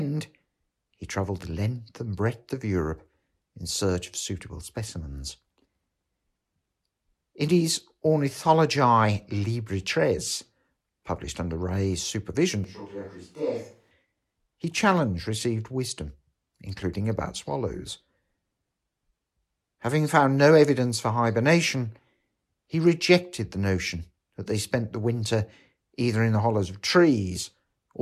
end he travelled the length and breadth of Europe in search of suitable specimens. In his Ornithologiae Libri Tres, published under Ray's supervision shortly after his death, he challenged received wisdom, including about swallows. Having found no evidence for hibernation, he rejected the notion that they spent the winter either in the hollows of trees